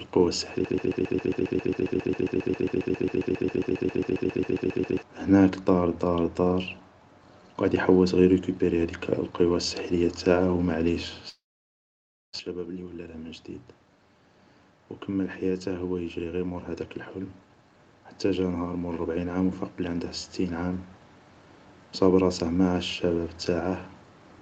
القوة السحرية. ، هناك دار دار دار وقعد يحوس غيل يريكيبيري هاديك القوى السحرية نتاعه و ماعليش الشباب اللي ولاله من جديد و كمل حياته غيل هو يجري مور هداك الحلم ، حتى جا نهار مور ربعين عام و فاق بلي عنده ستين عام و صاب راسه ما عاش الشباب تاعه